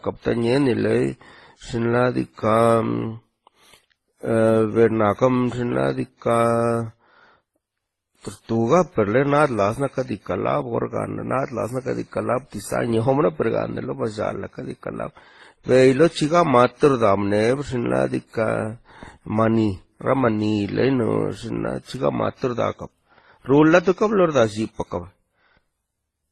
katernie lei xinladika e bernakan nadika tortuga per le nar las kadika la borgan na lasdika lab tisanio nab chigamatrədga da bnex xinladika mani ramani di lenox xnaꞌ chigamatə lo darkə rula kalobarliktda